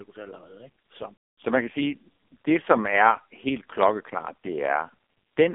allerede. Ikke? Så. Så man kan sige, det som er helt klokkeklart, det er, den